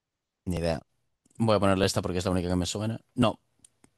Ni idea. Voy a ponerle esta porque es la única que me suena. No,